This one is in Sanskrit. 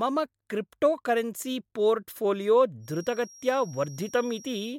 मम क्रिप्टोकरेन्सी पोर्ट्फ़ोलियो द्रुतगत्या वर्धितम् इति